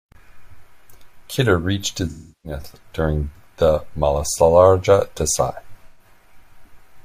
Kittur reached its during the Mallasarja Desai.